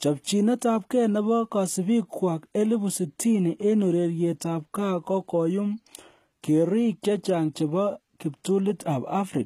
Chopchinet ab kee nebo kosibikwak 60,000 en ureriet ab gaa kokoiyum keriik chechang chebo kiptulit ab Afrika.